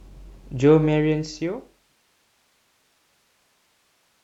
Jo Marion Seow Lim Leong Geok and Chandra Das